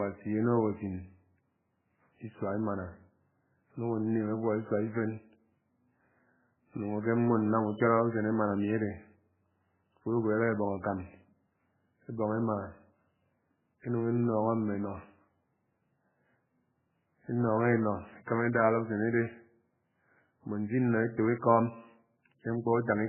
Áwásí ànóngo àsin isua emãnã ànúng anim̃ águo esúa mfén nungoke mmó nam̃ úchọlọ esuã emáná ami ade afúlõ ágwo elá ebóng àkám ebong emá enúng èkónó mmé enọ, enọnọ ènọ èkáma edàlá usé idẽ, mboñ se inọọ ètóp èkóm ké ñkpọ-utáng